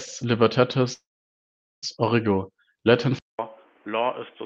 Libertatis Origo", Latin for "Law is the Source of Liberty".